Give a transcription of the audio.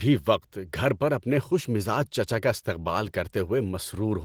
بھی وقت گھر پر اپنے خوش مزاج چچا کا استقبال کرتے ہوئے مسرور